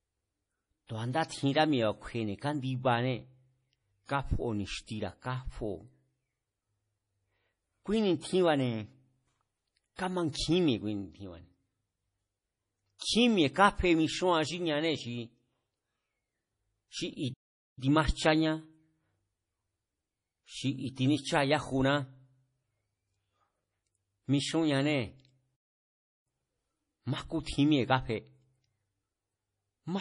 tu̱a ndá tjinra mi̱e̱ba̱ kjuene̱, kándibanée̱, kafoo̱ ni̱xtira̱ káfoo̱, kui ni̱tjinba̱ne̱ kámankjín mi̱e̱ kui ni̱tjinba̱ne̱, nkjín mi̱e̱ kafe mixúan xí nane xi i̱ timájcháñá xi i̱ tiníjcháayájuná, mixúnñanée̱ májkú tjin miée̱ káfe,